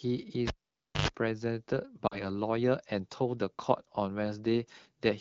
he is unrepresented by a lawyer and told the court on Wednesday that